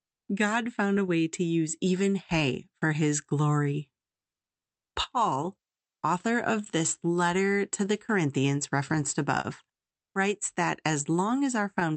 God found a way to use even hay for his glory. Paul, author of this letter to the Corinthians referenced above, writes that as long as our